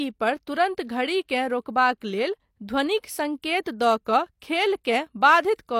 तुरन्त घड़ीकेँ रोकबाक लेल ध्वनिक सङ्केत दऽ कऽ खेलकेँ बाधित कऽ